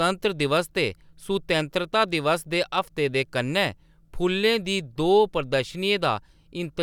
दिवस ते सुतैंत्रता दिवस दे हफ्ते दे कन्नै फुल्लेंं दी दो प्रदर्शनियें दा